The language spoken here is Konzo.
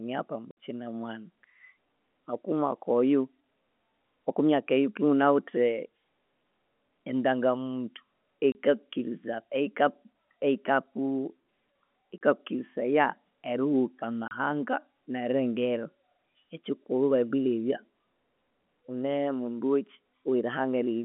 ambu wukyine mwana. Oko mwakuyu, okwamyakayu wuki wunawithe e- endanga muntu eyikakirizaya eyikaku yikakukirisaya erihulhuka amahanga neringira ekyikulhu babilbya wunemundu wekyi werihanga rye